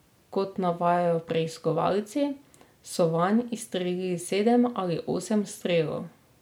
Kot navajajo preiskovalci, so vanj izstrelili sedem ali osem strelov.